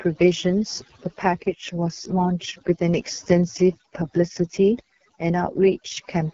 provisions the package was launched with an extensive publicity and outreach